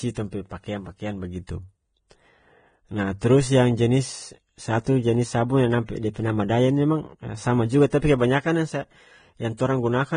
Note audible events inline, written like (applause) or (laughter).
tong pe pakeang pakeang begitu nah trus yang jenis satu jenis sabong yang (unintelligible) dia pe nama daya ini memang sama juga tapi kebanyakan (unintelligible) yang torang gunakan